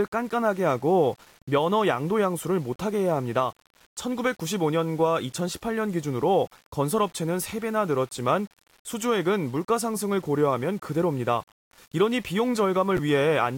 깐깐하게 하고 면허 양도 양수를 못하게 해야 합니다. 1995년과 2018년 기준으로 건설업체는 3배나 늘었지만 수주액은 물가 상승을 고려하면 그대로입니다. 이러니 비용 절감을 위해